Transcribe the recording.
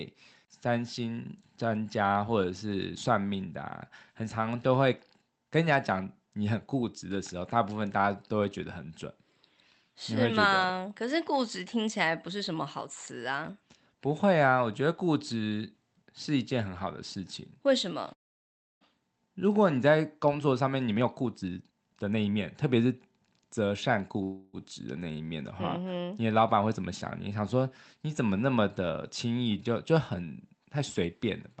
三星专家或者是算命的，很常都会跟人家讲你很固执的时候，大部分大家都会觉得很准，是吗？可是“固执”听起来不是什么好词啊。不会啊，我觉得“固执”是一件很好的事情。为什么？如果你在工作上面你没有固执的那一面，特别是。择善固执的那一面的话，你的老板会怎么想？你想说你怎么那么的轻易就就很太随便了